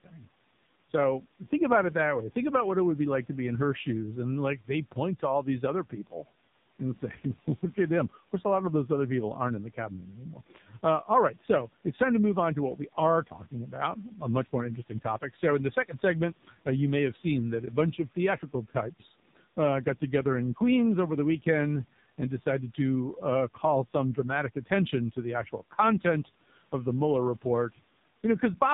anything? So think about it that way. Think about what it would be like to be in her shoes. And like they point to all these other people and say, look at him. Of course, a lot of those other people aren't in the cabinet anymore. Uh, all right, so it's time to move on to what we are talking about, a much more interesting topic. So, in the second segment, uh, you may have seen that a bunch of theatrical types uh, got together in Queens over the weekend and decided to uh, call some dramatic attention to the actual content of the Mueller report you know, because Bob